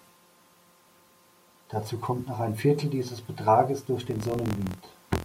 Dazu kommt noch ein Viertel dieses Betrags durch den Sonnenwind.